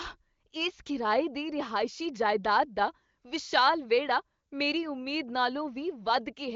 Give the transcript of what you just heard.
ਇਸ ਕਿਰਾਏ ਦੀ ਰਿਹਾਇਸ਼ੀ ਜਾਇਦਾਦ ਦਾ ਵਿਸ਼ਾਲ ਵਿਹੜਾ ਮੇਰੀ ਉਮੀਦ ਨਾਲੋਂ ਵੀ ਵੱਧ ਕੇ